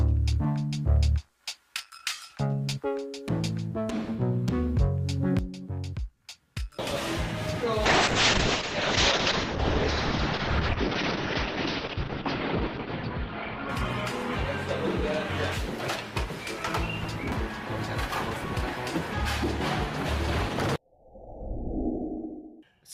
Thank you.